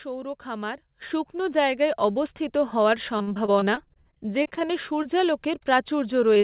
সৌর খামার শুকনো জায়গায় অবস্থিত হওয়ার সম্ভাবনা, যেখানে সূর্যালোকের প্রাচুর্য